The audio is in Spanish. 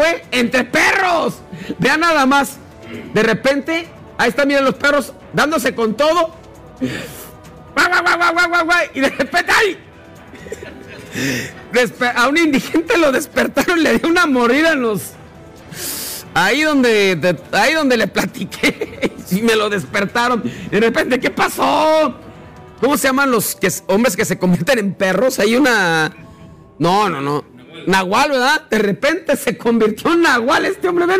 fue entre perros. Vean nada más. De repente, ahí están, miren los perros dándose con todo. Y de repente, ¡ay! a un indigente lo despertaron, le dio una mordida en los. Ahí donde, ahí donde le platiqué y me lo despertaron. De repente, ¿qué pasó? ¿Cómo se llaman los que, hombres que se convierten en perros? Hay una no, no, no. Nahual, ¿verdad? De repente se convirtió en Nahual este hombre, ve